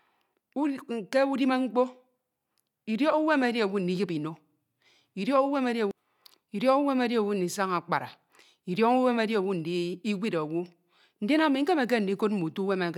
u di, keudimc mkpo, idiok uiuem emi nycin nkemeke ndikud mnioun anenide uto uwem emi anii nka nkanam, U di, keudimc mkpo, idiok uwem edi owa ndiyip iso, idiok uwem edi owa, idiok nmem edi owu ndisaha akpara, idiok uwem edi owu ndiwid owu, ndin anǹ nkemeke ndikud mnúito unum eke